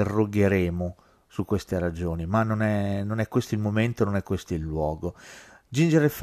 interrogheremo su queste ragioni, ma non è, non è questo il momento, non è questo il luogo. Ginger e